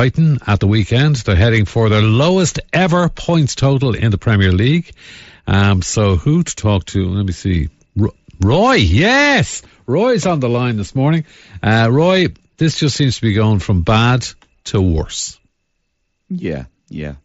Brighton at the weekend. They're heading for their lowest ever points total in the Premier League. Um, so, who to talk to? Let me see. Roy, yes! Roy's on the line this morning. Uh, Roy, this just seems to be going from bad to worse. Yeah, yeah,